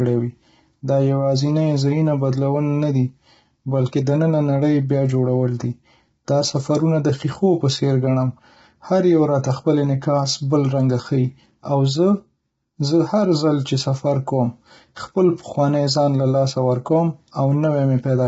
کړی وي. دا يوازينی ځايونه بدلول نه دي، بلکې د ننه نړۍ بيا جوړول دي. دا سفرونه دقيقو په څېر ګڼم، هر يو راته خپل انعکاس بل رنګه ښيي. او زه - زه هر ځل چې سفر کوم، خپل پخوانی ځان له لاسه ورکوم او نوی مې پيدا